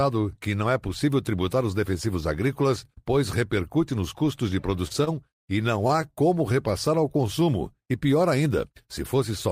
que não é possível tributar os defensivos agrícolas, pois repercute nos custos de produção e não há como repassar ao consumo. E pior ainda, se fosse